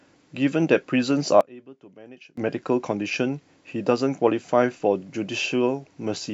given that prisons are able to manage medical condition he doesn't qualify for judicial mercy